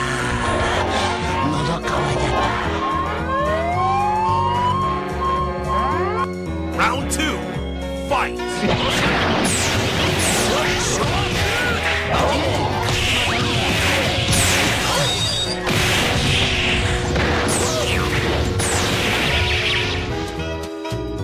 fight!